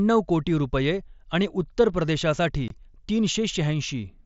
कोटी रुपये आणि उत्तर प्रदेशासाठी तीनशे शहाऐंशी.